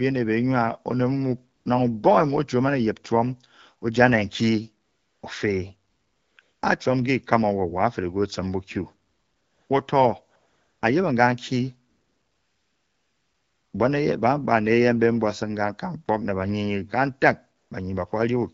ene be nuo oned nang obonge mu o-chi oman eyip chuom ojaneki ofe a-chuom ki-kan-wo afere ke o-chim buku wu to a-yimbing kan-kii buan bane eyen mbe bnasung kan-kan kpole ne banyi-nyi kantak banyi-hyi baku bafu